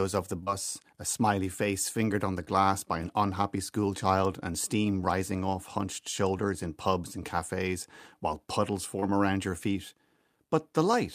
of the bus, a smiley face fingered on the glass by an unhappy schoolchild, and steam rising off hunched shoulders in pubs and cafes, while puddles form around your feet. But the light,